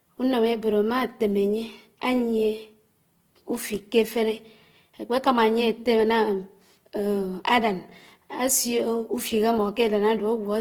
Únám ébód ámá átém ányé ányié ùfik ké áféré, ákékámá ányé átém ádán ásiò ùfík ámmó ké ádán ádé ágwó